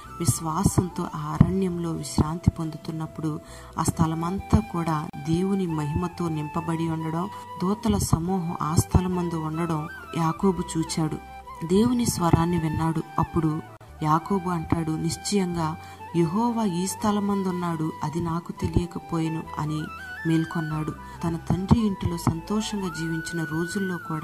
విశ్వాసంతో ఆ అరణ్యంలో విశ్రాంతి పొందుతున్నప్పుడు ఆ స్థలమంతా కూడా దేవుని మహిమతో నింపబడి ఉండడం దూతల సమూహం ఆ స్థలమందు ఉండడం యాకూబు చూచాడు దేవుని స్వరాన్ని విన్నాడు అప్పుడు యాకోబు అంటాడు నిశ్చయంగా యహోవా ఈ స్థలమందున్నాడు అది నాకు తెలియకపోయేను అని మేల్కొన్నాడు తన తండ్రి ఇంటిలో సంతోషంగా జీవించిన రోజుల్లో కూడా